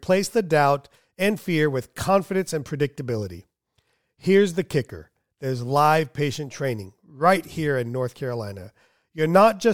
replace the doubt and fear with confidence and predictability. Here's the kicker there's live patient training right here in North Carolina. You're not just